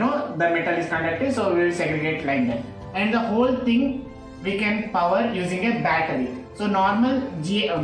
know the metal is conductive, so we will segregate like that. And the whole thing we can power using a battery. So normal G uh,